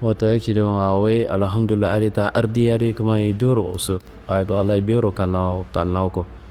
Wote akedo ma wuyi Alhamdullayi adi ta ardiyi adi Kumayi jowuro kuso adi ta Wallayi jowuro kannawu kannawuku,